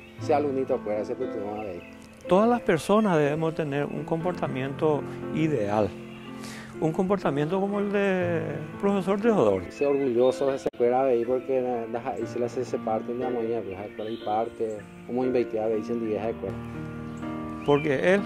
sea lunito afuera, ese de ahí. Todas las personas debemos tener un comportamiento ideal. Un comportamiento como el de profesor Teodoro. Se orgulloso ese cuerpo de ahí porque ahí se parte se parte de la mañana, viajar escuela y parte, como invertida de ahí en vieja escuela. Porque él